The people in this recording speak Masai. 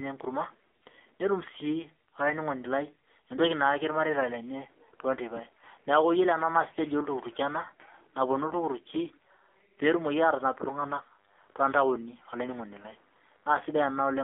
petum naa entoki nayaku irmareita lenye neaku iyilo ena na stage oltukutuki petumoki atanap ltunganak na sidai ena